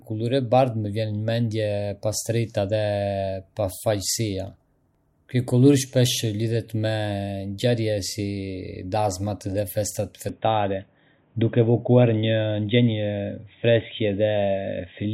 kulur e bardhë, më vjen në mendje pastërtia dhe pafajësia. Kjo kulur shpesh lidhet me ngjarje si dasmat dhe festat fetare, duke evokuar një ndjenjë freskie dhe